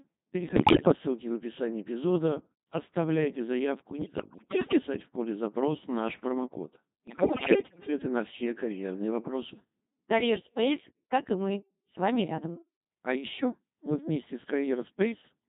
Переходите по ссылке в описании эпизода, оставляйте заявку и не забудьте вписать в поле «Запрос» наш промокод. И получайте ответы на все карьерные вопросы. Карьер Space, как и мы, с вами рядом. А еще мы вместе с Career Space